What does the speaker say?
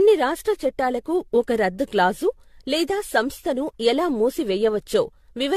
కొన్ని రాష్ట్ర చట్టాలకు ఒక రద్దు క్లాజు, లేదా సంస్థను ఎలా మూసివేయవచ్చో